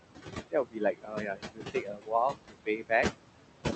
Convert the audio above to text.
that would like uh ya you'll take a while to pay back